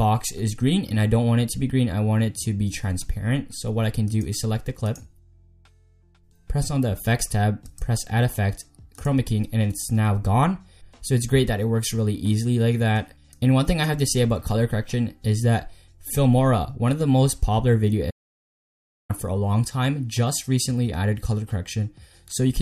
box is green and I don't want it to be green. I want it to be transparent. So what I can do is select the clip press on the effects tab, press add effect, chroma keying, and it's now gone. So it's great that it works really easily like that. And one thing I have to say about color correction is that Filmora, one of the most popular video for a long time, just recently added color correction. So you